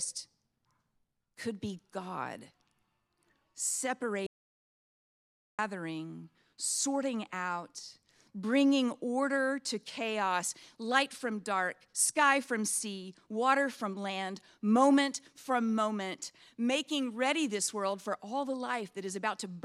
could be God separating gathering, sorting out, bringing order to chaos, light from dark, sky from sea, water from land, moment from moment, making ready this world for all the life that is about to